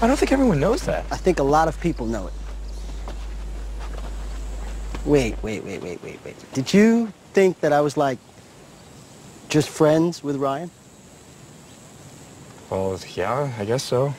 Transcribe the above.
I don't think everyone knows that. I think a lot of people know it. Wait, wait, wait, wait, wait, wait. Did you think that I was, like, just friends with Ryan? Well, yeah, I guess so.